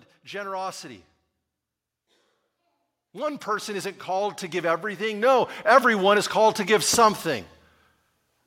generosity. One person isn't called to give everything. No, everyone is called to give something.